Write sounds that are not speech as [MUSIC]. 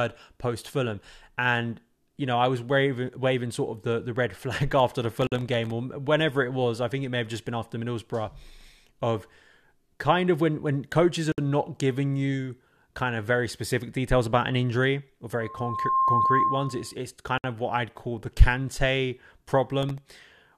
post Fulham. And you know, I was waving, waving sort of the, the red [LAUGHS] flag after the Fulham game or whenever it was. I think it may have just been after Middlesbrough, of kind of when when coaches are not giving you kind of very specific details about an injury or very concrete ones. It's it's kind of what I'd call the Kanté problem,